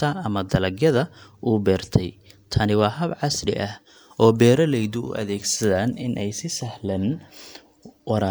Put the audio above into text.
ama dalagyada uu beertay. Tani waa hab casri ah oo beeraleyda u adeegsadaan in ay si sahlan